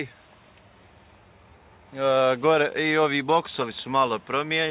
E, gore i ovi boksovi su malo promijenjeni.